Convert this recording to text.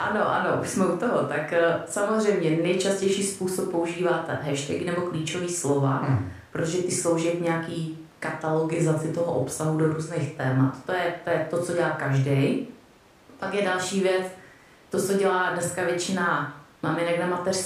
Ano, ano, už jsme u toho. Tak eh, samozřejmě nejčastější způsob používat hashtagy nebo klíčové slova, hmm. protože ty slouží k nějaký katalogizaci toho obsahu do různých témat. To je to, je to co dělá každý. Pak je další věc, to, co dělá dneska většina maminek na mateřský